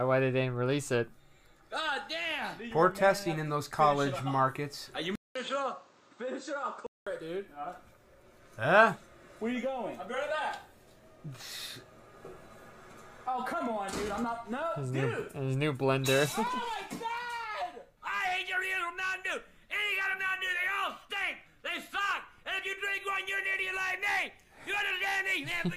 why they didn't release it. God ah, damn! Poor testing in those college markets. Uh, you mean finish it off? Finish it off. Clear it, dude. Huh? Right. Where you going? I'm right back. Oh, come on, dude. I'm not. No, his dude. New, his new blender. oh my god! I hate your little Mountain Dew. Any kind of Mountain Dew, they all stink. They suck. And if you drink one, you're an idiot like me. You understand me?